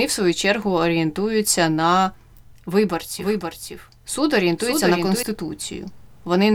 в свою чергу орієнтуються на виборців. Суд орієнтується на конституцію. Вони